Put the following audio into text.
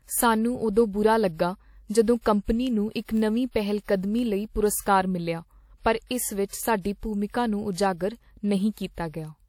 ਸਾਨੂੰ ਉਦੋਂ ਬੁਰਾ ਲੱਗਾ ਜਦੋਂ ਕੰਪਨੀ ਨੂੰ ਇੱਕ ਨਵੀਂ ਪਹਿਲਕਦਮੀ ਲਈ ਪੁਰਸਕਾਰ ਮਿਲਿਆ ਪਰ ਇਸ ਵਿੱਚ ਸਾਡੀ ਭੂਮਿਕਾ ਨੂੰ ਉਜਾਗਰ ਨਹੀਂ ਕੀਤਾ ਗਿਆ।